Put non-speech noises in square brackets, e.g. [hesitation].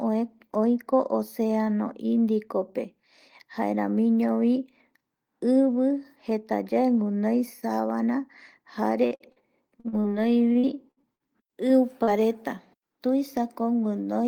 [hesitation] oiko oceano indicope jaeramiñovi ivijetayae guinoi sabana jare guinoivi iupareta tuisako guinoi,